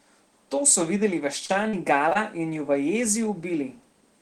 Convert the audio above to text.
To so videli vaščani Gala in ju v jezi ubili.